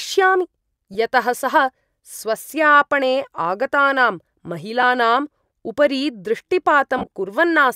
पश्यामि यतः सः स्वस्य आपणे आगतानां महिलानाम् उपरि दृष्टिपातं कुर्वन् आसीत्।